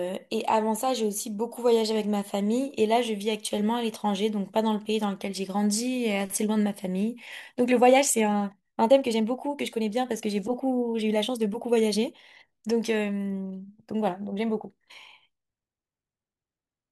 et avant ça, j'ai aussi beaucoup voyagé avec ma famille. Et là, je vis actuellement à l'étranger, donc pas dans le pays dans lequel j'ai grandi et assez loin de ma famille. Donc le voyage, c'est un, un thème que j'aime beaucoup, que je connais bien parce que j'ai beaucoup, j'ai eu la chance de beaucoup voyager. Donc, euh, donc voilà, donc j'aime beaucoup.